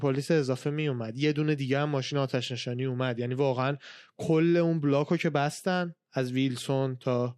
پلیس اضافه می اومد یه دونه دیگه هم ماشین آتش نشانی اومد یعنی واقعا کل اون بلاک رو که بستن از ویلسون تا